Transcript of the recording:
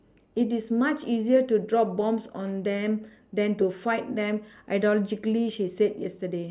it is much easier to drop bombs on them than to fight them ideologically she said yesterday